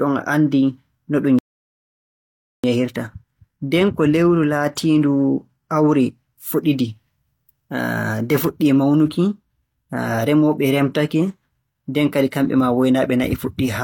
ɗon a anndii no ɗum yahirta. Nden ko lewru laatiindu aawre fuɗindii, nde fuɗɗii mawnuki, remooɓe remtake, nden kadi kamɓe waynaaɓe na'i puɗɗii